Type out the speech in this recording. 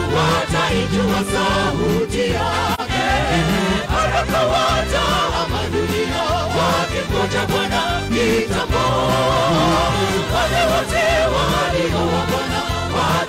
hataijua sauti yake haraka watahama dunia wakimgoja bwana kitambo wale wote waliowa bwana